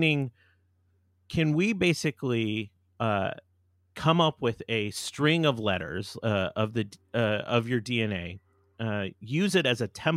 meaning can we basically uh, come up with a string of letters uh, of the of your DNA uh, use it as a